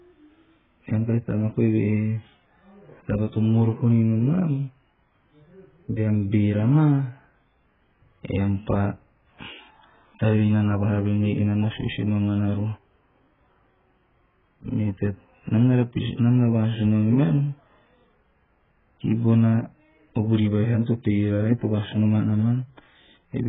eam kahi tamakau, eve he a taba to moroko ninom nam, beam beera maa eam pa tara inana vaha voen ei enam na suesu mamani roho. Me te, nam na nasusu nom a meam, kibona vuri vai haan a to tei rroaara ei, to vasus nom namam, eve